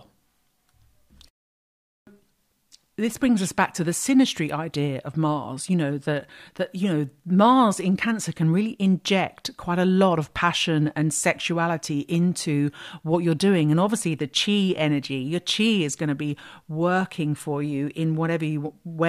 this brings us back to the synastry idea of Mars, you know, that that you know, Mars in Cancer can really inject quite a lot of passion and sexuality into what you're doing. And obviously the chi energy, your chi is going to be working for you in whatever you, way